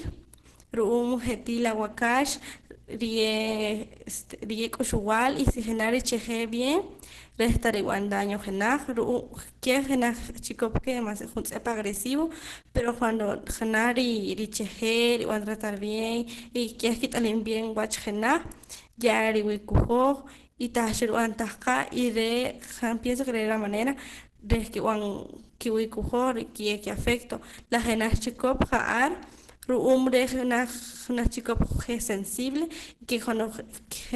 ru'uum je'tii la waakax riye' este riye' k'uxb'al y si janaj richa'jeem bien reh tarib'an daño jenaj ru'uum keh jenaj chikop ke demaciodo juntz'ep agresivo pero cuando janaj rii riche'jee rib'an tratar bien y keh kit'aliim bien wach jenaj ya riwii' qu'hoj y tah cha rib'an tahqa' y re' han pienso ke re' la manera reh kib'an kiwii' qu'hoj riye' kiafecto la jenaj chikop ja'ar ru'uum re' jenaj naj chikop je' sensible ke